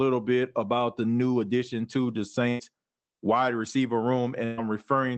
little bit about the new addition to the Saints wide receiver room. And I'm referring